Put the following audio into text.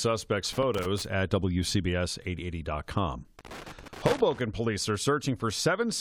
suspect's photos at WCBS880.com. Hoboken police are searching for seven